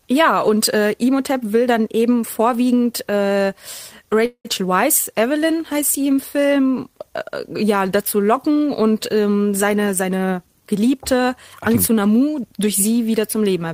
ja, und äh, Imhotep will dann eben vorwiegend äh, Rachel Weisz, Evelyn heißt sie im Film, äh, ja, dazu locken und ähm, seine, seine Geliebte Angsunamu durch sie wieder zum Leben